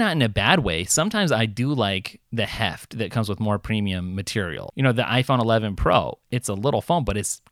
not in a bad way. Sometimes I do like the heft that comes with more premium material. You know, the iPhone 11 Pro, it's a little phone, but it's